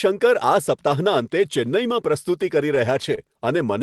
રવિશંકર આ સપ્તાહના અંતે ચેન્નઈમાં પ્રસ્તુતિ કરી રહ્યા છે અને મને